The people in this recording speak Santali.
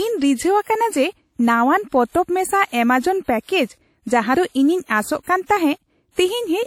ᱤᱧ ᱨᱤᱡᱷᱟᱹᱣ ᱟᱠᱟᱱᱟ ᱡᱮ ᱱᱟᱶᱟᱱ ᱯᱚᱛᱚᱵ ᱢᱮᱥᱟ ᱮᱹᱢᱟᱡᱚᱱ ᱯᱮᱹᱠᱮᱡ, ᱡᱟᱦᱟᱸ ᱫᱚ ᱤᱧᱤᱧ ᱟᱥᱚᱜ ᱠᱟᱱᱛᱟᱦᱮᱸ, ᱛᱤᱦᱤᱧ ᱦᱮᱡ